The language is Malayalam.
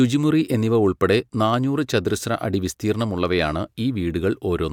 ശുചിമുറി എന്നിവ ഉൾപ്പെടെ നാന്നൂറ് ചതുരശ്രഅടി വിസ്തീർണമുള്ളവയാണ് ഈ വീടുകൾ ഓരോന്നും.